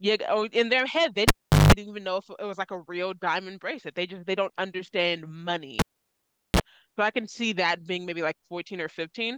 yeah, or in their head, they didn't even know if it was like a real diamond bracelet. They just, they don't understand money So I can see that being maybe like 14 or 15,